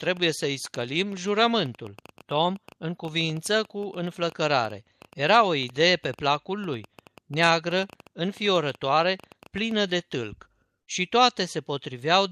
trebuie să-i scălim jurământul. Tom în cuvință cu înflăcărare. Era o idee pe placul lui, neagră, înfiorătoare, plină de tâlc. Și toate se potriveau